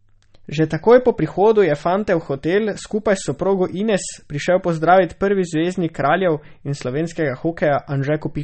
Že takoj po prihodu je fante v hotel, skupaj s soprogo Ines, prišel pozdravit prvi zvezdnik Kraljev in slovenskega hokeja, Anže